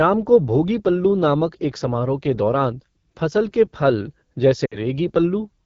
शाम को भोगी पल्लू नामक एक समारोह के दौरान, फसल के फल जैसे रेगी पल्लू